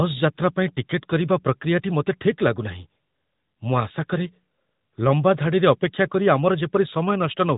bus ଯାତ୍ରା ପାଇଁ ticket କରିବା ପ୍ରକ୍ରିୟାଟି ମୋତେ ଠିକ୍ ଲାଗୁନାହିଁ, ମୁଁ ଆଶା କରେ, ଲମ୍ବା ଧାଡ଼ିରେ ଅପେକ୍ଷା କରି ଆମର ଯେପରି ସମୟ ନଷ୍ଟ